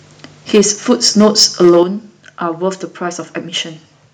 his footnotes alone are worth the price of admission